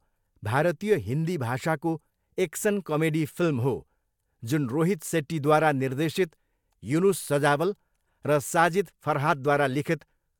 भारतीय हिन्दी भाषाको action comedy film हो जुन रोहित सेट्टीद्वारा निर्देशित युनुस सजावल र साजिद फरहादद्वारा लिखित